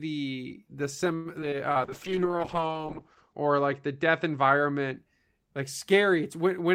the the sem- the uh, the funeral home or like the death environment like scary. It's when, when